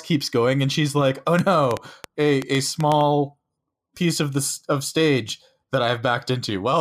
keeps going, and she's like, "Oh no, a a small piece of this of stage that I've backed into." Well,